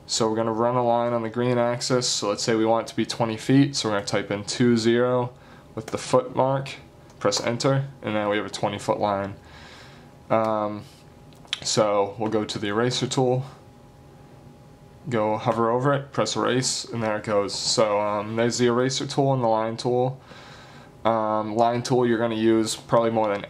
so we're gonna run a line on the green axis so let's say we want it to be 20 feet so we're gonna type in 2 0 with the foot mark press enter and now we have a 20 foot line um, so we'll go to the eraser tool, go hover over it, press erase, and there it goes. So um, there's the eraser tool and the line tool. Um, line tool you're going to use probably more than